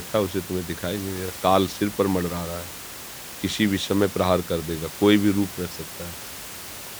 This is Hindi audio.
बैठा उसे तुम्हें दिखाई नहीं दे रहा काल सिर पर मंडरा रहा है किसी भी समय प्रहार कर देगा कोई भी रूप रख सकता है